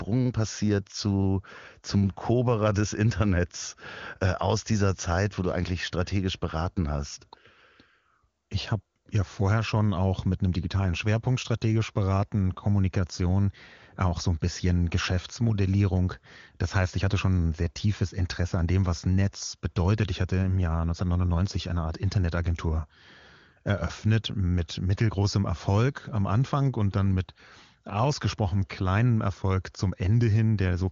Sprung passiert zu, zum Koberer des Internets äh, aus dieser Zeit, wo du eigentlich strategisch beraten hast? Ich habe ja vorher schon auch mit einem digitalen Schwerpunkt strategisch beraten, Kommunikation auch so ein bisschen Geschäftsmodellierung. Das heißt, ich hatte schon ein sehr tiefes Interesse an dem, was Netz bedeutet. Ich hatte im Jahr 1999 eine Art Internetagentur eröffnet mit mittelgroßem Erfolg am Anfang und dann mit ausgesprochen kleinem Erfolg zum Ende hin, der so